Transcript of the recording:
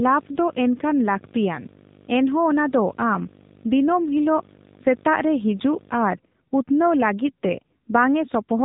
ᱞᱟᱵᱷᱫᱚ ᱮᱱᱠᱷᱟᱱ ᱞᱟᱹᱠᱛᱤᱭᱟᱱ, ᱮᱱᱦᱚᱸ ᱚᱱᱟᱫᱚ ᱟᱢ ᱫᱤᱱᱟᱹᱢ ᱦᱤᱞᱳᱜ ᱥᱮᱛᱟᱜᱽᱨᱮ ᱦᱤᱡᱩᱜ ᱟᱨ ᱩᱛᱱᱟᱹᱣ ᱞᱟᱹᱜᱤᱫᱛᱮ ᱵᱟᱝᱼᱮ ᱥᱚᱯᱚᱦᱚᱫ